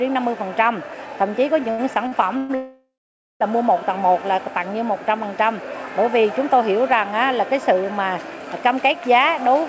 đến 50%, thậm chí có những sản phẩm là mua một tặng một là tặng như 100%. Bởi vì chúng tôi hiểu rằng á, là cái sự mà cam kết giá đối